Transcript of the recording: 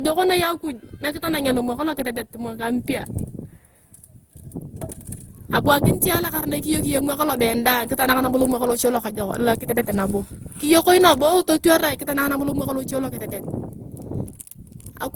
ejok noi akuj kwa nakitanangea lomwak lokitetet mwaka mpya. Abuwakini atakara kwa na kiyokiyo emwak lobeon daang kitanang nabo lomwak loche lokitetet. Akuj